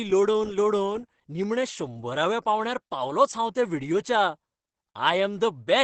लढोवन लढोवन निमणे शंबराव्या पांवड्यार पावलोंच हांव त्या व्हिडियोच्या! I am the